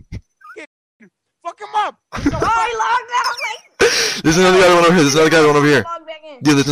fucking fuck him up. No, oh, he logged There's another guy that went over here. There's another guy that went over here. Dude, there's